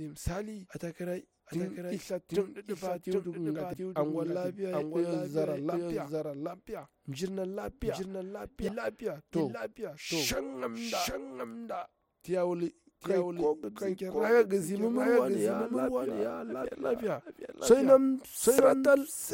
msali, mi i thati tun didipa ka geti anguwa lapiya zara lapiya, mjirna lapiya, i lapiya to shangang mɗa ko ngi mzir ker ca rimwiri wane lapiya lapiya to soɗina msira